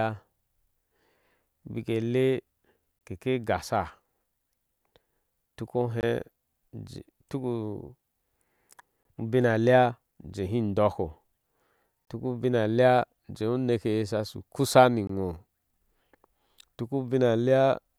eleea`bike lee ike gasha tuko che tuku bina leya ujehi ndko. tuku bin'a leea` ujehu uneeke je sha sho ukushi ni no`tuku ubga lea